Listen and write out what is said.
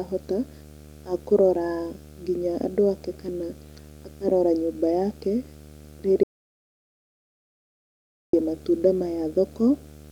arahota nginya kũrora andũ ake kana akarora nyũmba yake rĩrĩa matunda maya thoko.